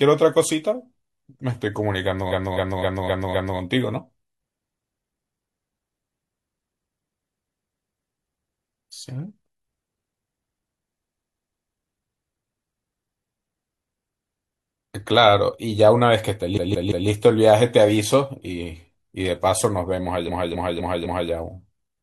otra cosita, me estoy comunicando contigo, ¿no? Sí. Claro, y ya una vez que esté listo el viaje, te aviso y, y de paso nos vemos allá